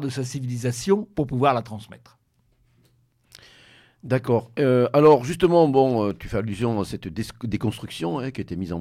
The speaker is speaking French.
de sa civilisation pour pouvoir la transmettre. D'accord. Euh, alors justement, bon, euh, tu fais allusion à cette déconstruction hein, qui a été mise en